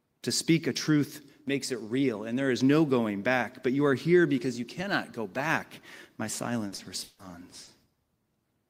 To speak a truth makes it real, and there is no going back, but you are here because you cannot go back. My silence responds.